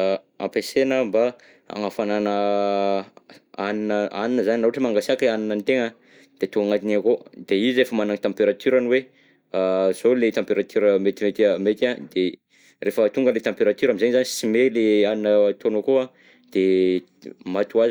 ampiasaina mba anafanana hanina hanina zany, raha ohatra hoe mangasiaka haninantegna de atao agnatiny akao, de izy efa managna temperatureny hoe a zao le temperature metimety, mety an, de rehefa tonga le temperature amizay zany sy may le hanina ataonao akao an de maty ho azy